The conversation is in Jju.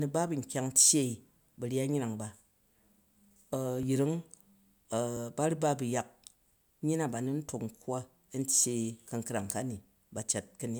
nu ba bu̱ nkyang antyei ba̱ryat nyreng ba. A̱yring ba ru ba bu̱ yak ryyi na ba nu ntok nkkwa a̱n tyei ka̱nkrang ka ni ba cat ka̱neyang